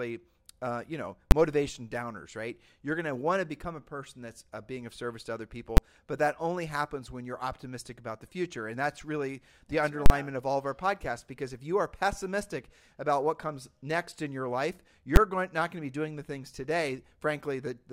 uh, you know, motivation downers, right? You're going to want to become a person that's uh, being of service to other people, but that only happens when you're optimistic about the future. And that's really the that's underlining of all of our podcasts, because if you are pessimistic about what comes next in your life, you're going, not going to be doing the things today, frankly, the,